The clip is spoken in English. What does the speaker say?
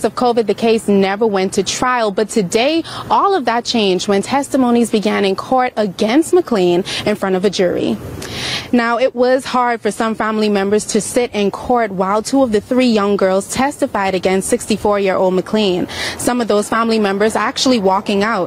of COVID, the case never went to trial. But today, all of that changed when testimonies began in court against McLean in front of a jury. Now, it was hard for some family members to sit in court while two of the three young girls testified against 64-year-old McLean. Some of those family members actually walking out.